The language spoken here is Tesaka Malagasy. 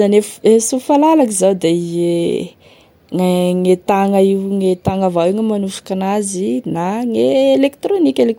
e sofa lalako zao da e gne tagna io gne tagna avao gne magnosiky an'azy na gne électronique